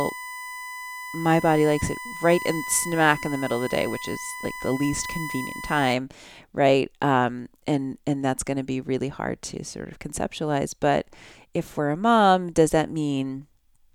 well, my body likes it right in smack in the middle of the day, which is like the least convenient time, right? Um, and and that's going to be really hard to sort of conceptualize. But if we're a mom, does that mean